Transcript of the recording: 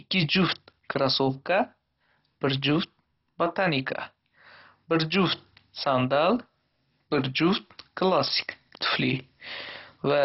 Ikki juft krossovka, bir juft botinka, bir juft sandal, bir juft klassik tufli va